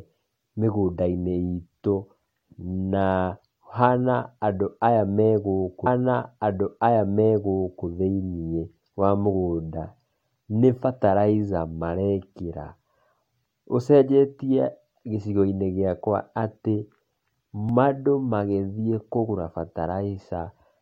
mĩgũnda-inĩ itũ, na kũhana andũ aya megũkũ thĩiniĩ wa mũgũnda nĩ fertilizer marekĩra. Ũcenjetie gĩcigo-inĩ gĩakwa atĩ, andũ magĩthiĩ kũgũra fertilizer